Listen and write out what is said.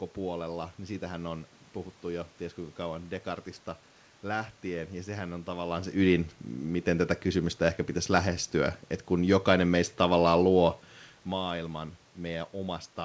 ulkopuolella, niin siitähän on puhuttu jo ties kuinka kauan Descartista lähtien, ja sehän on tavallaan se ydin, miten tätä kysymystä ehkä pitäisi lähestyä, että kun jokainen meistä tavallaan luo maailman meidän omasta